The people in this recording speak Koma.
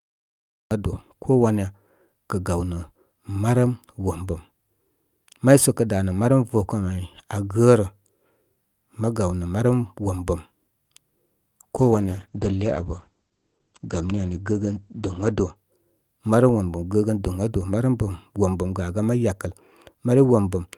doŋado ko wanya kə gaw nə marəm wom bəm. May so kə dá nə nə marəm vokəm ay aa gərə mə gaw nə marəm wom bəm. Ko wanya dəle abə. Gam ni ani gəgən doŋado. Marəm wombəm gəgən doŋadoo, marəm wombəm gagan may yakəl marəm wombəm